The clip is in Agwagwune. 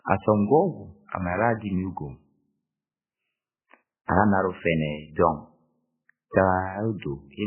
asọn ga ọgwu abọni ara ga Imi ugom ara anara ufẹn e dọng gaye odo